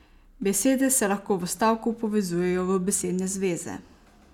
Besede se lahko v stavku povezujejo v besedne zveze.